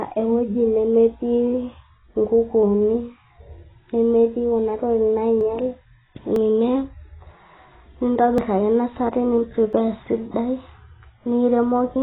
eweuji nemetii inkukuni, nemetii kuna tokitin nainyial mimea, intobir ake nasari nim prepare esidai niremoki,